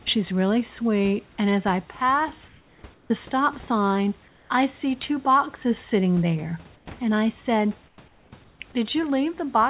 She's really sweet. And as I pass the stop sign, I see two boxes sitting there. And I said, Did you leave the